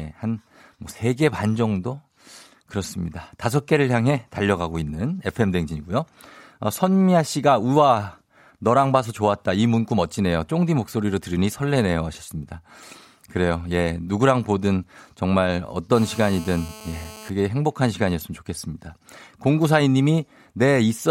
예, 한 세 개반 뭐 정도? 그렇습니다. 다섯 개를 향해 달려가고 있는 FM 대행진이고요. 어, 선미아 씨가 우와, 너랑 봐서 좋았다. 이 문구 멋지네요. 쫑디 목소리로 들으니 설레네요. 하셨습니다. 그래요. 예, 누구랑 보든 정말 어떤 시간이든, 예, 그게 행복한 시간이었으면 좋겠습니다. 공구사인님이 네, 있어요.